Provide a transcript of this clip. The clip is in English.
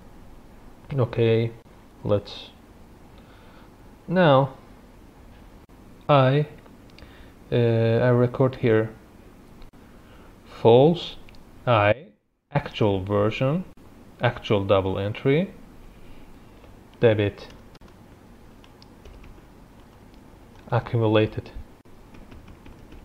okay let's now I uh, I record here false I actual version actual double entry debit accumulated